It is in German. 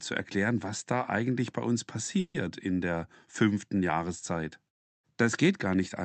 zu erklären, was da eigentlich bei uns passiert in der fünften Jahreszeit. Das geht gar nicht